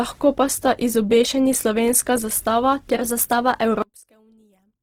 Lahko pa sta izobešeni slovenska zastava ter zastava Evropske unije.